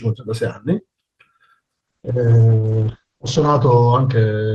35-36 anni. Eh, ho suonato anche